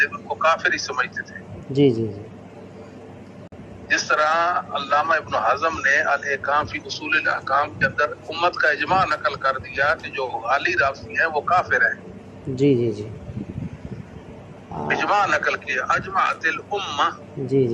दे उनको काफिर ही समझते थे जी जी जी जिस तरह अल्लामा इब्न हजम ने अलहकाम फी उसूल अहकाम के अंदर उम्मत का इजमा नकल कर दिया कि जो गाली राफी है वो काफिर है जी जी जी अजमा नकल किया अजमा दिल उम्मा जी जी